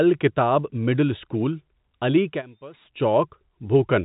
الکتٰب middle school Ali campus چوک بھوکن